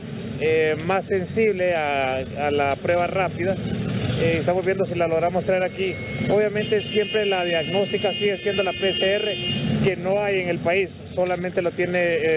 eh, más sensible a, a la prueba rápida. Eh, estamos viendo si la logramos traer aquí. Obviamente siempre la diagnóstica sigue siendo la PCR, que no hay en el país, solamente lo tiene